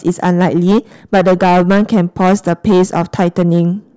is unlikely but the government can pause the pace of tightening